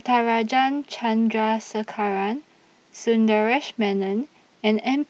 Natarajan Chandrasekaran Sundaresh Menon and M